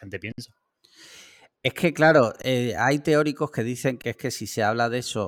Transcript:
gente piensa. Es que claro, eh, hay teóricos que dicen que es que si se habla de eso